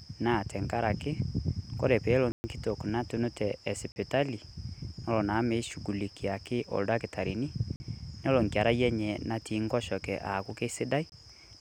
naa tenkaraki kore pelo nkitok natunute esipitali, nolo naa meishugulikiaki ildakitarini, nelo nkarai enye natii nkoshoke aaku kesidai,